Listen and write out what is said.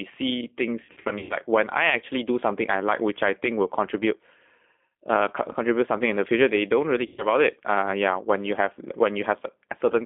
see things differently. Like when I actually do something I like, which I think will contribute uh, co- contribute something in the future, they don't really about it. Uh, yeah, when you have when you have a certain